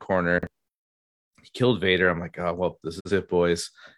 corner. He killed Vader. I'm like, oh, well, this it, boys.